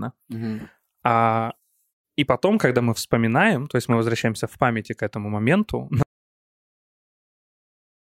Угу. А и потом, когда мы вспоминаем, то есть мы возвращаемся в памяти к этому моменту, нам